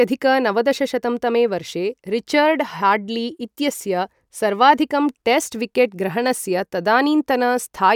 नवदशशतं तमे वर्षे रिचर्ड ह्याड्ली इत्यस्य सर्वाधिकं टेस्ट् विकेट् ग्रहणस्य तदानीन्तन